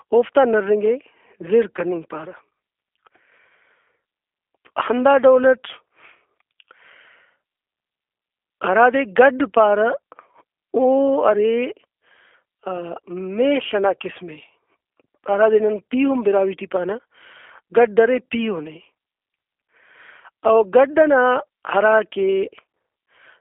اوفتا نرنگ ئے زِڑ کننگ پارہ ہندا ڈولٹ ہرادے گڈ پارہ او ارے میل ئنا قسم اے ہرادے نن پیہن براہوئی ٹی پانہ گڈ ارے پیہنے او گڈ ئنا ہراکہ